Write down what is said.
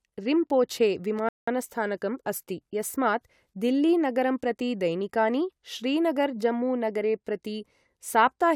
रिम्पोछे विमानस्थानकम् अस्ति, यस्मात् दिल्ली नगरं प्रति दैनिकानि, श्रीनगर् जम्मू नगरे प्रति